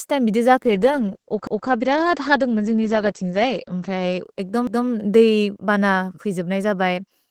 तिमे बिदे ज खेर्दन्ग्, ओख बिराद् हदुन्ग् मजिन्ग् निजग तिन्ग् जै, म्प्रए एक्दुम् देय् बन फिजिब् नैज बै।